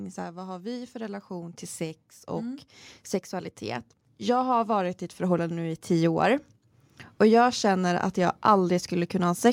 så här, vad har vi för relation till sex och mm. sexualitet. Jag har varit i ett förhållande nu i tio år och jag känner att jag aldrig skulle kunna ha sex